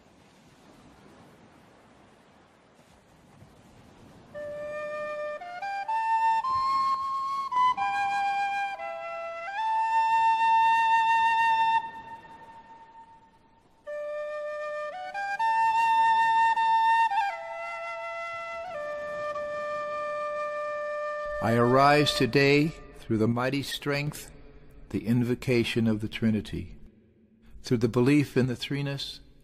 arise today through the mighty strength, the invocation of the Trinity, through the belief in the threeness,